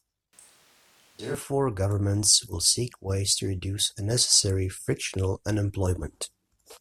Therefore, governments will seek ways to reduce unnecessary frictional unemployment.